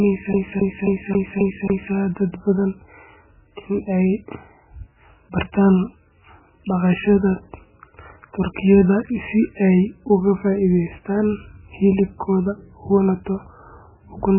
si ee oga fairest ukutoda,